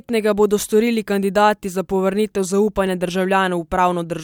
konkretnega bodo storili kandidati za povrnitev zaupanja državljanov v pravno